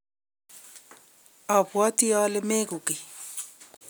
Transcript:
abwoti ale mekukiy